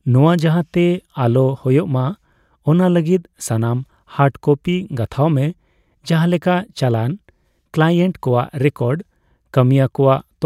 ᱱᱚᱣᱟ ᱡᱟᱦᱟᱸᱛᱮ ᱟᱞᱚ ᱦᱳᱭᱳᱜᱼᱢᱟ ᱚᱱᱟ ᱞᱟᱹᱜᱤᱫ ᱥᱟᱱᱟᱢ ᱦᱟᱨᱰ ᱠᱚᱯᱤ ᱜᱟᱛᱷᱟᱣ ᱢᱮ, ᱡᱟᱦᱟᱸ ᱞᱮᱠᱟ ᱪᱟᱞᱟᱱ, ᱠᱞᱟᱭᱮᱱᱴ ᱠᱚᱣᱟᱜ ᱨᱮᱠᱚᱨᱰ, ᱠᱟᱹᱢᱤᱭᱟᱹ ᱠᱚᱣᱟᱜ